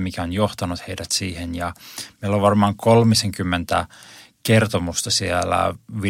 mikä on johtanut heidät siihen. Ja meillä on varmaan 30 kertomusta siellä